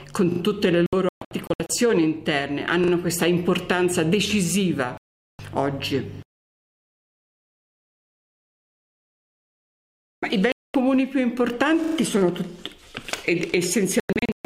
con tutte le loro articolazioni interne, hanno questa importanza decisiva oggi. I beni comuni più importanti sono tutti, essenzialmente